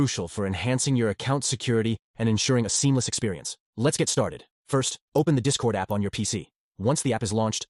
crucial for enhancing your account security and ensuring a seamless experience. Let's get started. First, open the Discord app on your PC. Once the app is launched,